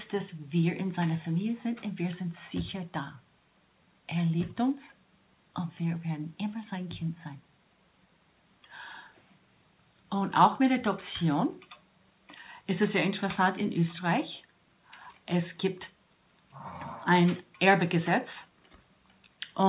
es, wir in seiner Familie sind und wir sind sicher da. Er liebt uns und wir werden immer sein Kind sein. Und auch mit Adoption ist es sehr interessant in Österreich. Es gibt ein Erbegesetz.